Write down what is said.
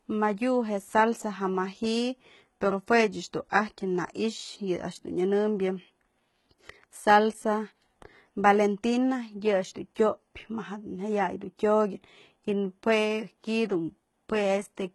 Madyu je salsa ji'i pero jue ëch du ajtyë në i'ixë yë a'ax du nyënëmbyë salsa valentina, ye a'ax du tyopyë, mä jedun jaya'ay dun tyokëy jue ji'i dun jue este